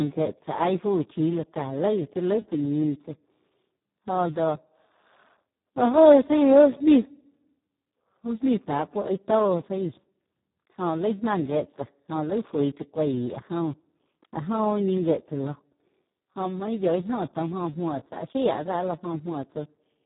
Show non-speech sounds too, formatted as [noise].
áh gie tsá áh ih fu chi lo ká laig tsi laih tá ñin tsáh jóh noh [noise] áh jo zaí uh nih tá púo aig tó zaí joh laig máh gíe tsáh jóh laí fui tsá kuaí áh joh. Áh joh úh ñi gíe tsá loh óh maín yói óh taum gó múo tsá áh shía dá áh lo jóh múo tsáh